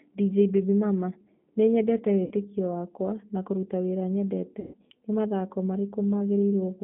Dj Baby Mama, Ni ndĩyĩte wĩtĩkio wakwa na kũrũta wĩra nyedete. Ni Mathako marĩkũ magĩreirwo